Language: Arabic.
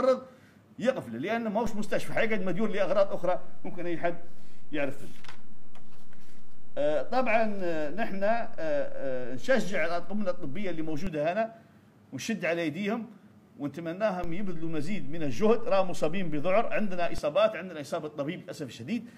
وممرض يقفل لان ما هوش مستشفى حيقعد مديون لاغراض اخرى ممكن اي حد يعرف آه، طبعا آه، نحن آه، نشجع الاطقمه الطبيه اللي موجوده هنا ونشد على ايديهم ونتمناهم يبذلوا مزيد من الجهد راه مصابين بذعر عندنا اصابات عندنا اصابه طبيب للاسف الشديد